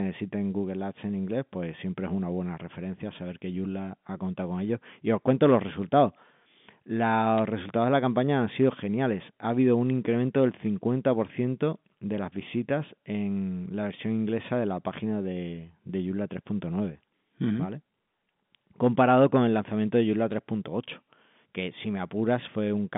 necesiten Google Ads en inglés, pues siempre es una buena referencia saber que Yula ha contado con ellos. Y os cuento los resultados. Los resultados de la campaña han sido geniales. Ha habido un incremento del 50% de las visitas en la versión inglesa de la página de, de 3.9, ¿vale? Comparado con el lanzamiento de Yula 3.8, que si me apuras fue un